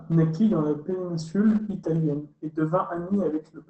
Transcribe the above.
naquit dans la péninsule Italienne et devint ami avec le